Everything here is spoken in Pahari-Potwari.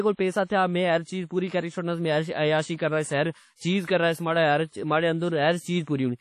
کول پیسا تھیا میں ہر چیز پوری کری شوڑنا ہر عیاشی کرنا ہر چیز کرنا ہیر ماڑے اندر ہیر چیز پوری ہونی